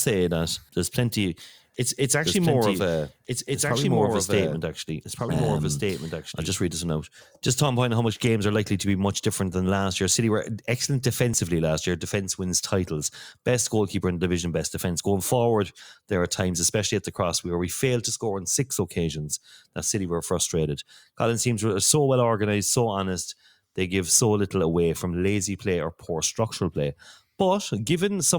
say that there's plenty. It's it's actually more of a it's probably more of a statement actually. Um, I'll just read this note. Just Tom point how much games are likely to be much different than last year. City were excellent defensively last year. Defense wins titles. Best goalkeeper in the division, best defense. Going forward, there are times, especially at the cross, where we failed to score on six occasions. That City were frustrated. Collins seems so well organized, so honest. They give so little away from lazy play or poor structural play. But given some